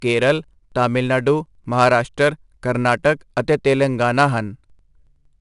ਕੇਰਲ, ਤਮਿਲਨਾਡੂ, ਮਹਾਰਾਸ਼ਟਰ, ਕਰਨਾਟਕ ਅਤੇ ਤੇਲੰਗਾਨਾ ਹਨ।